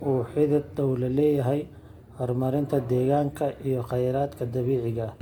uu xidhiidh dhow la leeyahay horumarinta deegaanka iyo khayraadka dabiiciga ah.